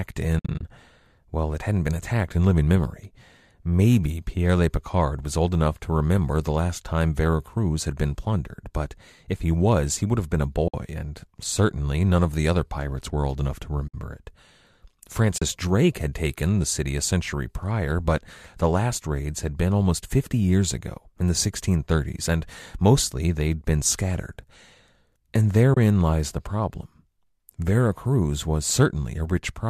in, well, it hadn't been attacked in living memory. Maybe Pierre Le Picard was old enough to remember the last time Veracruz had been plundered, but if he was, he would have been a boy, and certainly none of the other pirates were old enough to remember it. Francis Drake had taken the city a century prior, but the last raids had been almost 50 years ago, in the 1630s, and mostly they'd been scattered. And therein lies the problem. Vera Cruz was certainly a rich